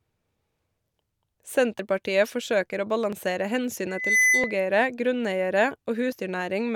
Senterpartiet forsøker å balansere hensynet til skogeiere, grunneiere og husdyrnæring